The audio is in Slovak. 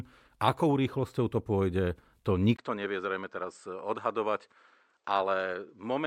Akou rýchlosťou to pôjde, to nikto nevie zrejme teraz e, odhadovať, ale